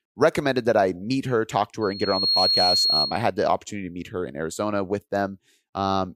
recommended that I meet her, talk to her, and get her on the podcast, um, I had the opportunity to meet her in Arizona with them. Um,